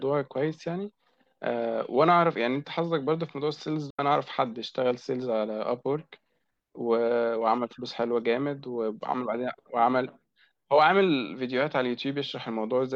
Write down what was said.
كويس يعني آه وانا اعرف يعني انت حظك برضه في موضوع السيلز ده انا اعرف حد اشتغل سيلز على ابورك و... وعمل فلوس حلوه جامد وعمل بعدين وعمل هو عامل فيديوهات على اليوتيوب يشرح الموضوع